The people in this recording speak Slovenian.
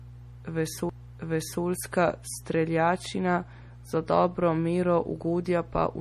vesoljska streljačina, za dobro mero ugodja pa